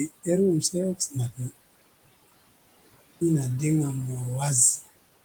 e ruun sə e oksənak gə, ina dingna mo̱o̱ waz,